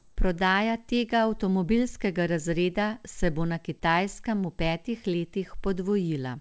Prodaja tega avtomobilskega razreda se bo na Kitajskem v petih letih podvojila.